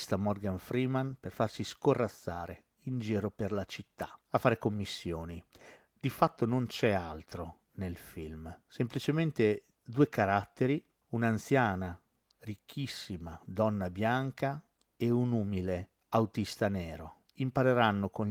Morgan Freeman per farsi scorrazzare in giro per la città a fare commissioni. Di fatto non c'è altro nel film, semplicemente due caratteri, un'anziana, ricchissima donna bianca e un umile autista nero. Impareranno con